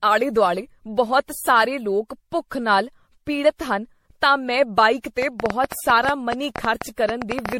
ਆਲੇ ਦੁਆਲੇ ਬਹੁਤ ਸਾਰੇ ਲੋਕ ਭੁੱਖ ਨਾਲ ਪੀੜਤ ਹਨ ਤਾਂ ਮੈਂ ਬਾਈਕ 'ਤੇ ਬਹੁਤ ਸਾਰਾ ਮਨੀ ਖ਼ਰਚ ਕਰਨ ਦੇ ਵਿਰੁੱਧ